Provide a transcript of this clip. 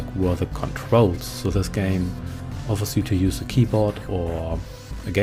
were the controls, so this game offers you to use a keyboard or a